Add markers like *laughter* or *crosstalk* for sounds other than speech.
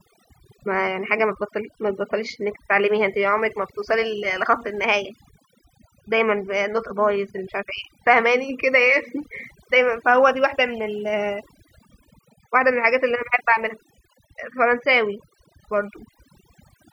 ما يعني حاجة ما تبطل ما تبطليش انك تتعلميها انت عمرك ما بتوصلي ل- لخط النهاية دايما ب- النطق بايظ اللي مش عارفة ايه فاهماني كده يعني *laughs* دايما فهو دي واحدة من ال... واحدة من الحاجات اللي انا بحب اعملها فرنساوي برضو